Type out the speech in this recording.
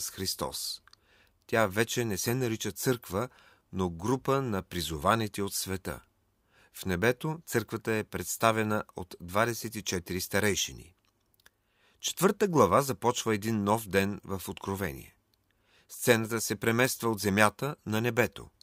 Христос. Тя вече не се нарича църква, но група на призованите от света. В небето църквата е представена от 24 старейшини. Четвърта глава започва един нов ден в Откровение. Сцената се премества от земята на небето.